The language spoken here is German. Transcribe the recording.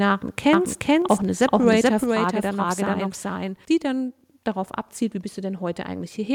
kennst, auch eine Separator-Frage dann noch sein, die dann darauf abzielt, wie bist du denn heute eigentlich hierher